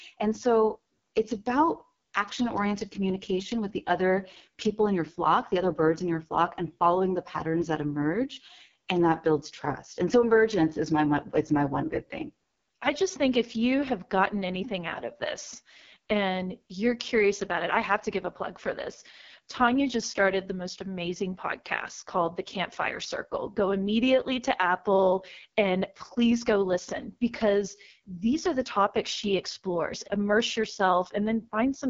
And so it's about action oriented communication with the other people in your flock, the other birds in your flock, and following the patterns that emerge. And that builds trust. And so emergence is my, my, it's my one good thing. I just think if you have gotten anything out of this and you're curious about it, I have to give a plug for this. Tanya just started the most amazing podcast called The Campfire Circle. Go immediately to Apple and please go listen because these are the topics she explores. Immerse yourself and then find some